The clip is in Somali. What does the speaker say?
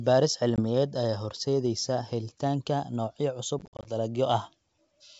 Cilmi-baaris cilmiyeed ayaa horseedaysa helitaanka noocyo cusub oo dalagyo ah.